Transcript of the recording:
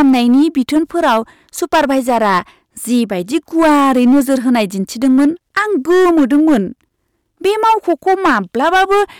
खालामनायनि बिथोनफोराव सुपारभाइजारआ जि बायदि गुवारै नोजोर होनाय दिन्थिदोंमोन आं गोमोदोंमोन। बे मावख'खौ माब्लाबाबो